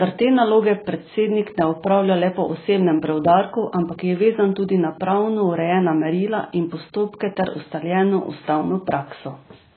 te naloge predsednik ne opravlja le po osebnem preudarku, ampak je vezan tudi na pravno urejena merila in postopke ter ustaljeno ustavno prakso.